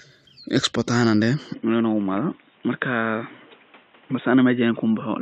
marka anaga meesheyna kuma boxo